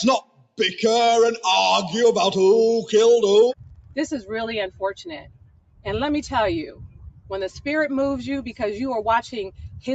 not bicker and argue about who killed who. This is really unfortunate. And let me tell you, when the spirit moves you because you are watching